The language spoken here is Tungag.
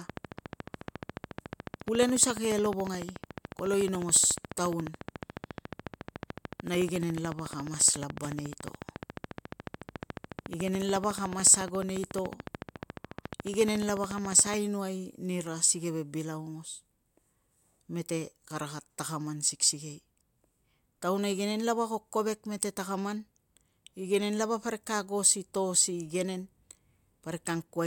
kulenusa ke e lovongai ko inongos taun na igenen lava ka mas laba nei to, igenen lava ka mas ago nei to, igenen lava ka mas ainoai nira si keve bil aongos, mete kara takaman siksikei. Taun a igenen lava ko kovek mete takaman, igenen lava parik ka ago si to si igenen, parik ka angkuai